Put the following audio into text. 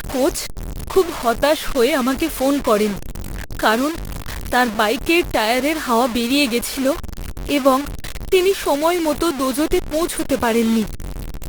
Coach খুব হতাশ হয়ে আমাকে ফোন করেন কারণ তাঁর বাইকের টায়ারের হাওয়া বেরিয়ে গেছিল এবং তিনি সময়মতো দোজোতে পৌঁছাতে পারেননি।